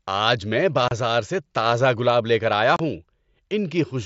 آج میں بازار سے تازہ گلاب لے کر آیا ہوں۔ ان کی